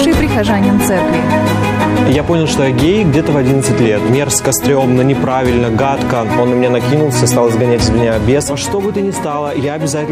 прихожанин церкви. Я понял, что я гей где-то в 11 лет. Мерзко, стрёмно, неправильно, гадко. Он на меня накинулся, стал изгонять из меня бес. Во что бы ты ни стало, я обязательно